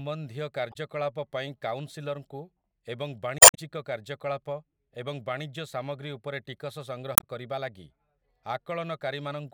ସମ୍ବନ୍ଧୀୟ କାର୍ଯ୍ୟକଳାପ ପାଇଁ କାଉନ୍ସିଲର୍‌ଙ୍କୁ ଏବଂ ବାଣିଜ୍ୟିକ କାର୍ଯ୍ୟକଳାପ ଏବଂ ବାଣିଜ୍ୟ ସାମଗ୍ରୀ ଉପରେ ଟିକସ ସଂଗ୍ରହ କରିବା ଲାଗି ଆକଳନକାରୀମାନଙ୍କୁ